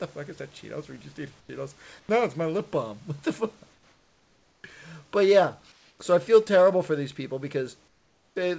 the fuck is that Cheetos? Were you just eating Cheetos?" No, it's my lip balm. What the fuck? But yeah, so I feel terrible for these people because they